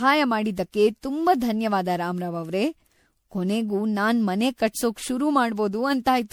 ಸಹಾಯ ಮಾಡಿದ್ದಕ್ಕೆ ತುಂಬಾ ಧನ್ಯವಾದ ರಾಮರಾವ್ ಅವ್ರೇ. ಕೊನೆಗೂ ನಾನ್ ಮನೆ ಕಟ್ಸೋಕ್ ಶುರು ಮಾಡ್ಬೋದು ಅಂತಾಯ್ತು.